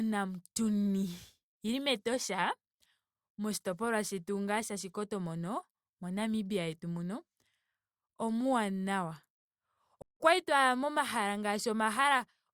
onamutuni. yili metosha. moshitopolwa shetu ngaa sha oshikoto mono. mo namibia yetu muno. omuuwanawa. Okwali twaya momahala ngaashi omahala.